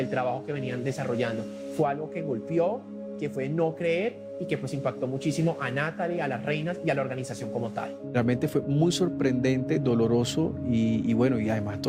el trabajo que venían desarrollando. Fue algo que golpeó, que fue no creer y que pues impactó muchísimo a Natalie, a las reinas y a la organización como tal. Realmente fue muy sorprendente, doloroso y, bueno, y además todos